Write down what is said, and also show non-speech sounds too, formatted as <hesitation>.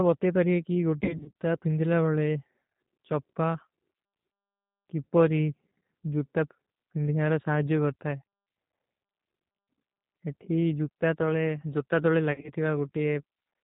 ବତେ ପରେଗେ କି ଗୋଟୀ ଜୁତ୍ତା ପିଂଦିଲା ବଲେ ଚପ୍ପା <hesitation> କିପୋରୀ ଜୁତ୍ତା ପିଂଦିଲାରେ ସହାଜ୍ଯୋ କରତା ହୈ। <hesitation> ଇଠୀ ଜୁତ୍ତା ତଲେ, ଜୁତ୍ତା ତଲେ ଲଗୀ ଥିକା ଗୋଟୀ